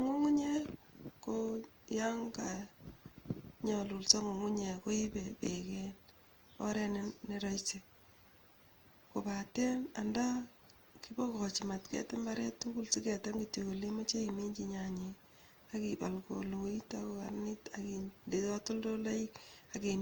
ng'ung'unyek ko yon ko nyalulso ng'ung'unyek koibe peek en oret ne roisi kobaten nda kibokochi mat ketem mbaret tugul siketem kityok ole imoche iminchi nyanyik ak ipal koloit ak kokaranit ak inde katoltoloik ak